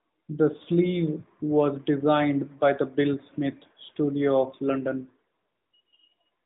The sleeve was designed by the Bill Smith Studio of London.